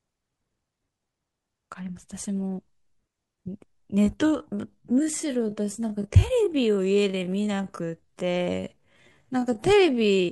わかります。私もネット、むむしろ私なんかテレビを家で見なくって、なんかテレビ